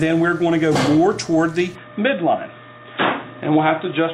then we're going to go more toward the midline. And we'll have to adjust